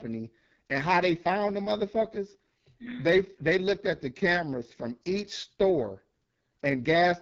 company and how they found the motherfuckers. Mm-hmm. They they looked at the cameras from each store and gas